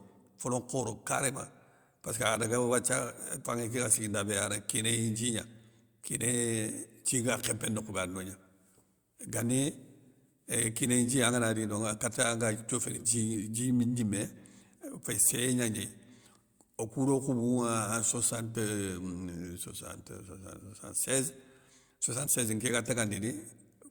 folo nkhoro karéma, pésskeu a daga wathia fanŋé ké ga siguinda bé ana kinéyi ndji gna, kinéyé djin nga khémpéné nokhou bé ana no gna. Gani éuuh kinéyi ndji angana ri nonŋa kata nga dioféné dji, djignimé, pésskeu séyé gnagnéy, okou ro khoubou nŋa en soixante soixante seize, soixante seize nké ga tagandini,